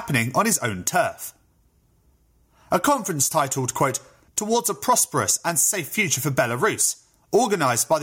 happening on his own turf. A conference titled, quote, Towards a Prosperous and Safe Future for Belarus, organised by